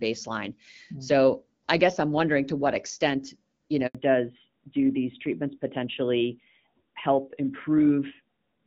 baseline. Mm-hmm. So I guess I'm wondering to what extent, you know, does do these treatments potentially help improve